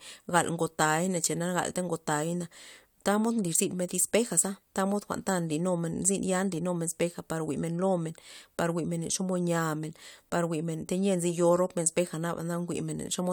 gal ngotay na na galta ngotay, tamod nlirzynmen thi espeja za tamod jwa'n nlinumen zyn ya nlinumen espeja par jwi'men lomen par jwi'men len xomod nyamen par jwi'men tayia nzy yomen ropmen espeja naba jwi'men len xomod